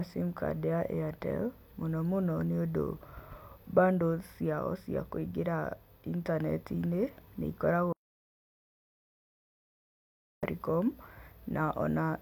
sim card ya Airtel, Mũno mũno nĩũndũ, bundles ciao cia kũingĩra intaneti-inĩ nĩ ikoragwo Safaricom, na o na